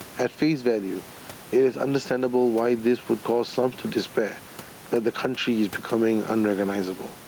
at face value IT is understandable why this would cause some to despair that the country is becoming unrecognisable